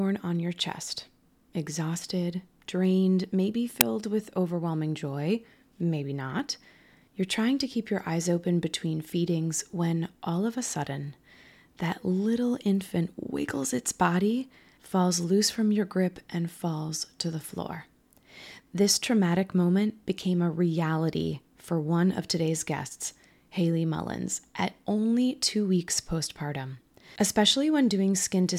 on your chest, exhausted, drained, maybe filled with overwhelming joy, maybe not. You're trying to keep your eyes open between feedings when all of a sudden, that little infant wiggles its body, falls loose from your grip, and falls to the floor. This traumatic moment became a reality for one of today's guests, Haley Mullins, at only two weeks postpartum. Especially when doing skin to